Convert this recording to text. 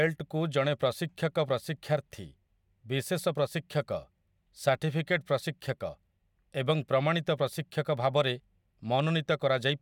ବେଲ୍ଟକୁ ଜଣେ ପ୍ରଶିକ୍ଷକ ପ୍ରଶିକ୍ଷାର୍ଥୀ, ବିଶେଷ ପ୍ରଶିକ୍ଷକ, ସାର୍ଟିଫିକେଟ୍ ପ୍ରଶିକ୍ଷକ ଏବଂ ପ୍ରମାଣିତ ପ୍ରଶିକ୍ଷକ ଭାବରେ ମନୋନୀତ କରାଯାଇପାରେ